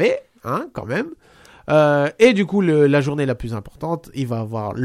hein, quand même. Euh, et du coup, la journée la plus importante, il va avoir